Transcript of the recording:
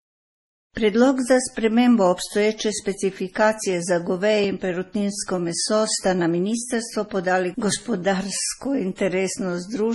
Predlog za spremembo obstoječe specifikacije za goveje in perutninsko meso sta na ministrstvo podali gospodarsko interesno